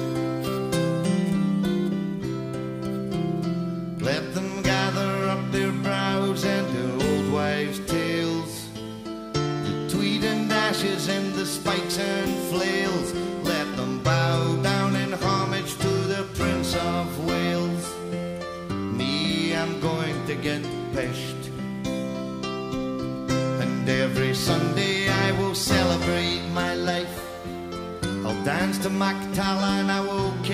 ashes and the spikes and flails. Let them bow down in homage to the Prince of Wales. Me, I'm going to get peshed. And every Sunday I will celebrate my life. I'll dance to Mactala and I will